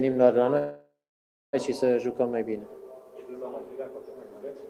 gândim doar la noi și să jucăm mai bine. Dezamăgirea mai mare,